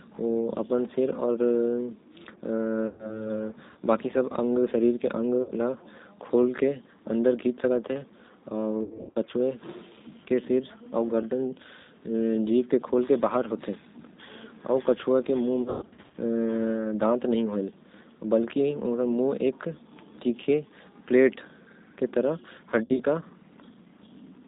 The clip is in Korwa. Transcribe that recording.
ओ अपन सर अउ हाथ। पैर छुपा लेथे। कछुआ के मुंह म दांत नई